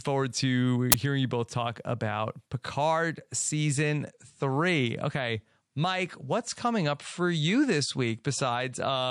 forward to hearing you both talk about Picard season three. Okay. Mike, what's coming up for you this week besides uh,